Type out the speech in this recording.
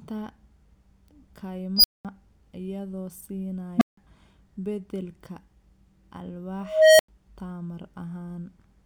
kaymaha iyadoo siinaya beddelka alwaax tamar ahaan.